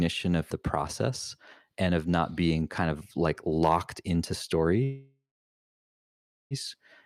of the process and of not being kind of like locked into stories